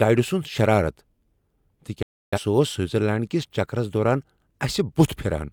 گایڈٕ سنٛد شرارتھ تِکیازِ سُہ اوس سوٹزرلینٛڈ کس چکرس دوران اسہ بتھ پھران۔